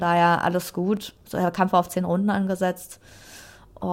daher alles gut. So, der Kampf war auf zehn Runden angesetzt.